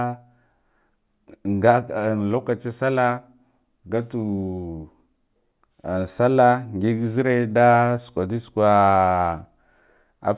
nga am lokachi sallah naga tu an sallah ngigi zire da sakwabi sukwaa